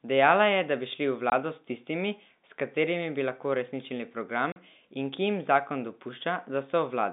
Dejala je, da bi šli v vlado s tistimi, s katerimi bi lahko uresničili program in ki jim zakon dopušča, da so v